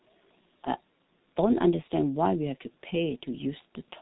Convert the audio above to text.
I don't understand why we have to pay to use the